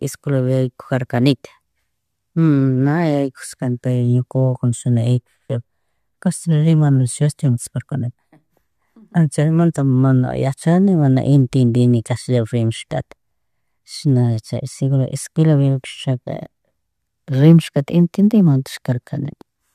escuelapika yaykujarkanika na yaykushkani kay ñuka wawakuna na yaykurka, chishna rimanashi yachaymunchay karkani. Chay animalta mana yachani mana entendini castillapi rimashkata, chishna, seguro escuelapi yaykushaka, rimashkatash etendimatishkakani.